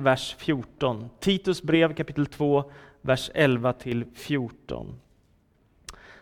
vers 14. Titus brev kapitel 2, vers 11 till 14.